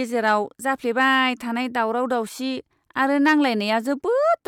गेजेराव जाफ्लेबाय थानाय दावराव दावसि आरो नांलायलायनाया जोबोद